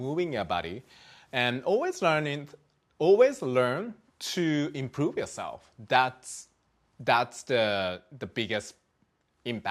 moving your body, and always learning, always learn to improve yourself. That's that's the the biggest impact